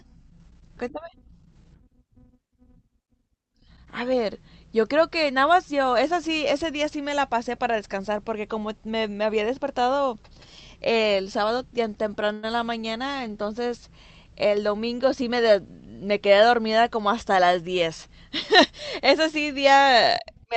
cuéntame. A ver, yo creo que nada más yo, esa sí, ese día sí me la pasé para descansar porque como me, me había despertado el sábado tan temprano en la mañana, entonces el domingo sí me, de- me quedé dormida como hasta las 10. Ese sí día